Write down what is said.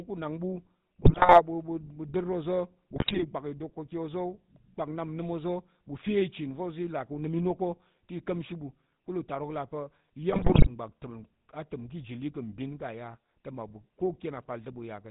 ká̱ unang ɓu kpak nnap nnəm oza̱ ɓu fe ichen va̱ oza̱ i là ɓu nəm inok ko ka̱kul utarok là pa̱ iya̱m va̱ unəmgbak təm ka̱ mbin ká̱ ijili ká̱ a ya te ko u kyen apal te ɓu ya ka̱t.